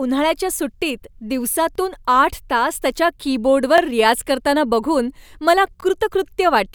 उन्हाळ्याच्या सुट्टीत दिवसातून आठ तास त्याच्या कीबोर्डवर रियाज करताना बघून मला कृतकृत्य वाटलं.